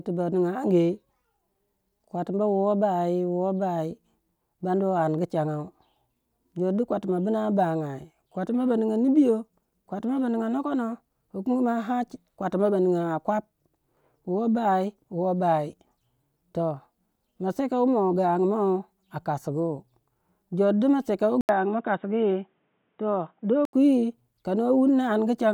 ba ninga ange kwotimba woh bai woh bai, banduwo anugu changou jor du kwatiba bina bagai. Kwatiba ba ninga nibyo, kwatima ba ninga nokono. Wukange ma kwatimba ba ninga kwap. Woh bai woh bai toh ma seka wu moh gangu mou akasigu. Jor du maseka wu gangu mou kasigu toh doh kwi ka noh wuni anugu